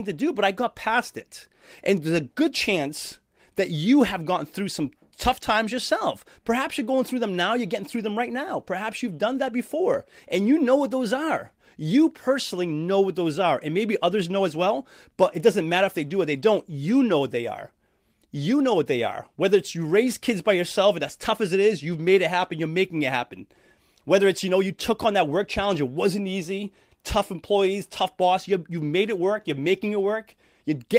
to do, but I got past it. And there's a good chance that you have gone through some tough times yourself. Perhaps you're going through them now, you're getting through them right now. Perhaps you've done that before and you know what those are. You personally know what those are, and maybe others know as well, but it doesn't matter if they do or they don't. You know what they are. You know what they are. Whether it's you raise kids by yourself, and as tough as it is, you've made it happen, you're making it happen. Whether it's, you know, you took on that work challenge, it wasn't easy, tough employees, tough boss, you, you made it work, you're making it work, you're getting